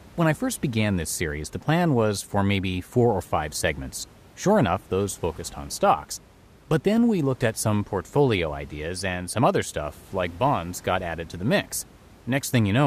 When I first began this series, the plan was for maybe four or five segments. Sure enough, those focused on stocks. But then we looked at some portfolio ideas, and some other stuff, like bonds, got added to the mix. Next thing you know,